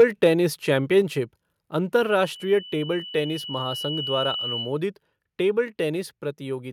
tennis championship अंतरराष्ट्रीय table tennis महासंघ द्वारा अनुमोदित टेबल टेनिस प्रतियोगिताएँ